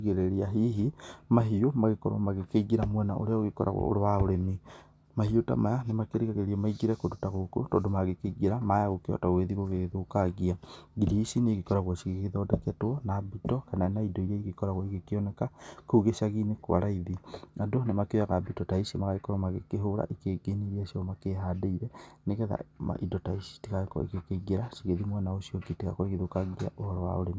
gũkĩgirĩrĩria hihi mahiũ magĩkorwo magĩkĩingĩra mwena ũyũ ũrĩa ũgĩkoragwo ũrĩ wa ũrĩmi. Mahiũ ta maya nĩmakĩgiragĩrĩrio maingĩre kũndũ ta gũkũ tondũ mangĩkĩingĩra maya mahota gũgĩthiĩ gũgĩthũkangia. Ngiri ici nĩigĩkoragwo cigĩthondeketwo na mbĩto kana na indo iria igĩkoragwo igĩkioneka kũu gĩcagi-inĩ kwa raithi. Andũ nĩmakĩoyaga mbĩto ta ici magagĩkorwo magĩkĩhũra ikĩngi iria icio makĩhandire nĩgetha indo ta ici itigakorwo igĩkĩingira cigĩthiĩ mwena ucio itagakorwo cigĩthũkangia ũhoro wa ũrimi.